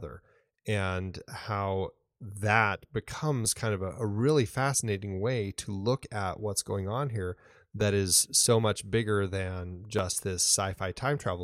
other. And how that becomes kind of a, a really fascinating way to look at what's going on here that is so much bigger than just this sci-fi time travel